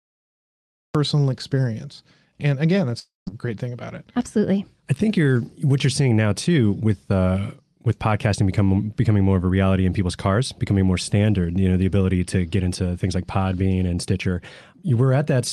very personal experience and again that's great thing about it absolutely i think you're what you're seeing now too with uh, with podcasting become becoming more of a reality in people's cars, becoming more standard. You know, the ability to get into things like Podbean and Stitcher. We're at that